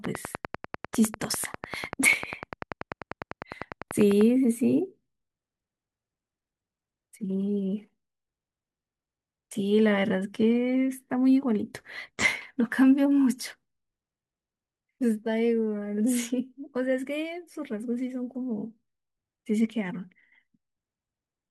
pues chistosa. Sí, sí, sí, sí, sí, la verdad es que está muy igualito, no cambió mucho. Está igual, sí. O sea, es que sus rasgos sí son como, sí se quedaron.